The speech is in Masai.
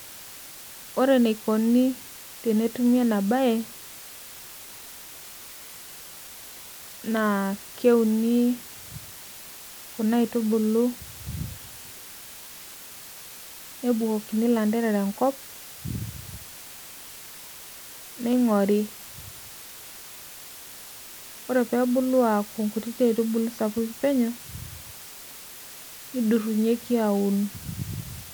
Ore neikoni tenetumi enabaye naa keuni kuna aitubulu, nebukokini lainterera enkop, neing'ori, ore peebulu aaku nkutiti aitubulu peneu, neidurunyeki aun,